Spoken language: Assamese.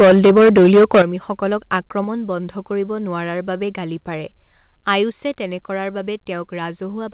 বলদেৱৰ দলীয় কৰ্মীসকলক আক্ৰমণ বন্ধ কৰিব নোৱাৰাৰ বাবে গালি পাৰে, আয়ুষে তেনে কৰাৰ বাবে তেওঁক ৰাজহুৱাভাৱে